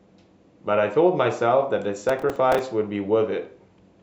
but I told myself that the sacrifice would be worth it